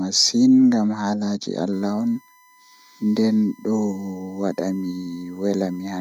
masin ngam haalaaji allah on nden don wada mi wela mi haa